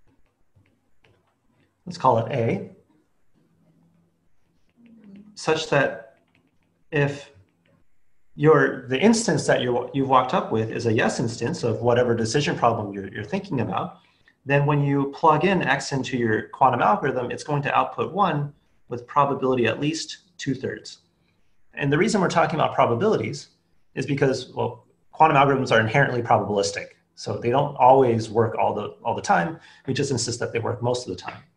let's call it A, such that if your the instance that you you've walked up with is a yes instance of whatever decision problem you're, you're thinking about, then when you plug in x into your quantum algorithm, it's going to output one with probability at least two thirds. And the reason we're talking about probabilities is because, well, quantum algorithms are inherently probabilistic. So they don't always work all the, all the time. We just insist that they work most of the time.